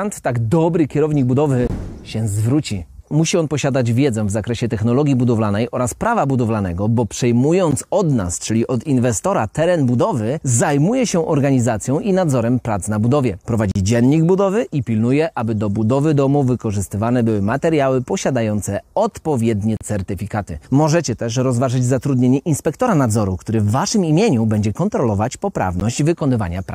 tak dobry kierownik budowy się zwróci musi on posiadać wiedzę w zakresie technologii budowlanej oraz prawa budowlanego, bo przejmując od nas, czyli od inwestora, teren budowy, zajmuje się organizacją i nadzorem prac na budowie. Prowadzi dziennik budowy i pilnuje, aby do budowy domu wykorzystywane były materiały posiadające odpowiednie certyfikaty. Możecie też rozważyć zatrudnienie inspektora nadzoru, który w Waszym imieniu będzie kontrolować poprawność wykonywania